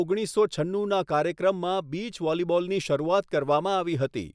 ઓગણીસો છન્નુના કાર્યક્રમમાં બીચ વોલીબોલની શરૂઆત કરવામાં આવી હતી.